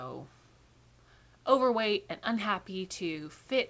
know, overweight and unhappy to fit